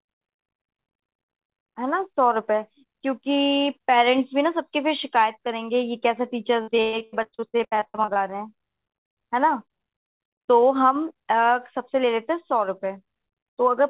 है ना सौ रुपए क्योंकि पेरेंट्स भी ना सबके फिर शिकायत करेंगे ये कैसा टीचर्स डे है कि बच्चों से पैसा मंगा रहे हैं है ना तो हम अ, सबसे ले लेते हैं सौ रुपए तो अगर